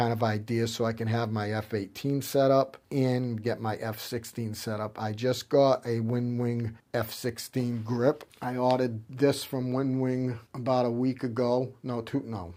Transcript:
kind of idea so I can have my F-18 set up and get my F-16 set up. I just got a WinWing F-16 grip. I ordered this from WinWing about a week ago. No, two, no,